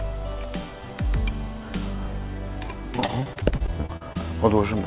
Odłożymy